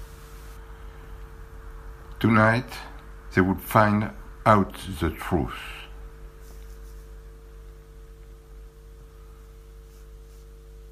Tonight, they would find out the truth.